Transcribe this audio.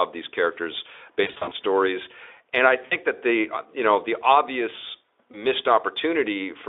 of these characters based on stories. And I think that the you know the obvious missed opportunity